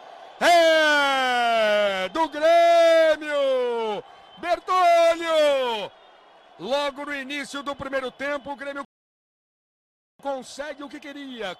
É do Grêmio! Bertolho! Logo no início do primeiro tempo, o Grêmio consegue o que queria.